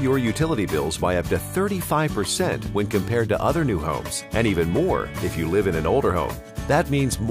your utility bills by up to 35% when compared to other new homes, and even more if you live in an older home. That means